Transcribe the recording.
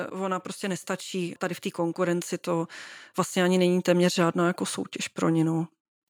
ona prostě nestačí tady v té konkurenci, to vlastně ani není téměř žádná jako soutěž pro ní. No.